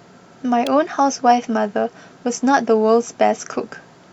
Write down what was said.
my own housewife mother was not the world's best cook